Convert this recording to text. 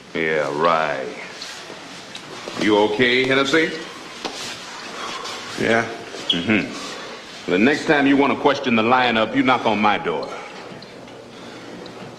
Yeah, right. You okay, Hennessy? Yeah? Mm-hmm. The next time you want to question the lineup, you knock on my door.